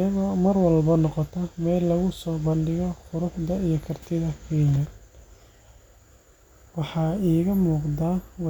iyadoo mar walba noqota meel lagu soo bandhigo quruxda iyo kartida Kenya. Waxaa iiga muuqda